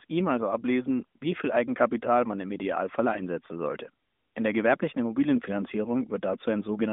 ihm also ablesen, wie viel Eigenkapital man im Idealfall einsetzen sollte. In der gewerblichen Immobilienfinanzierung wird dazu ein sogenanntes